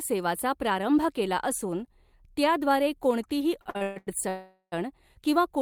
सेवा चा प्रारंभ केला असून त्याद्वारे कोणतीही अडचण किंवा